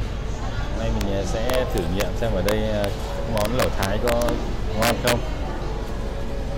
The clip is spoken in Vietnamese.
hôm nay mình à, sẽ thử nghiệm xem ở đây món lẩu thái có ngon không